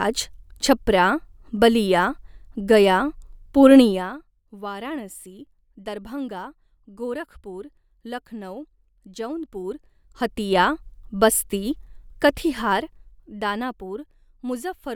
Chhapra, Ballia, Gaya, Purnia, Varanasi, Darbhanga, Gorakhpur, Lucknow, Jaunpur, Hatia, Basti, Katihar, Danapur, Muzaffarpur,